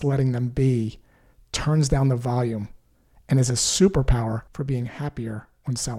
letting them be turns down the volume and is a superpower for being happier when selling.